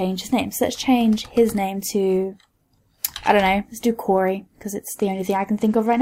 change his name. So let's change his name to, I don't know, let's do Corey, because it's the only thing I can think of right